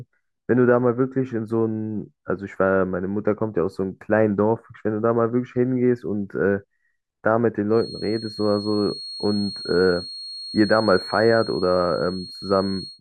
wenn du da mal wirklich in so ein, also ich war, meine Mutter kommt ja aus so einem kleinen Dorf, wenn du da mal wirklich hingehst und äh, da mit den Leuten redest oder so und äh, ihr da mal feiert oder ähm, zusammen